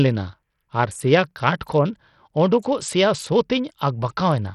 ᱞᱮᱱᱟ ᱟᱨ ᱥᱮᱭᱟ ᱠᱟᱴᱷ ᱠᱷᱚᱱ ᱚᱰᱚᱠᱚᱜ ᱥᱮᱭᱟ ᱥᱚ ᱛᱤᱧ ᱟᱠᱵᱟᱠᱟᱣ ᱮᱱᱟ ᱾